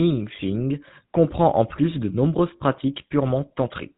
Nyingthig comprend en plus de nombreuses pratiques purement tantriques.